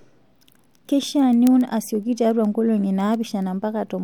Keishaa niun asioki tiatua nkolong'i naapishana mpaka